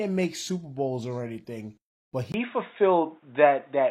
didn't make Super Bowls or anything, but he fulfilled that that